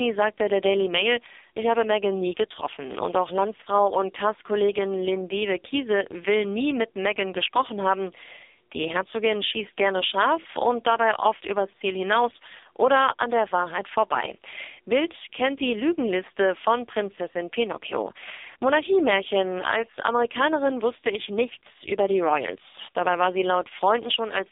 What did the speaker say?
sagte der Daily Mail, ich habe Megan nie getroffen und auch Landsfrau und Cars-Kollegin Lindive Kiese will nie mit Megan gesprochen haben. Die Herzogin schießt gerne scharf und dabei oft übers Ziel hinaus oder an der Wahrheit vorbei. Bild kennt die Lügenliste von Prinzessin Pinocchio. Monarchiemärchen. Als Amerikanerin wusste ich nichts über die Royals. Dabei war sie laut Freunden schon als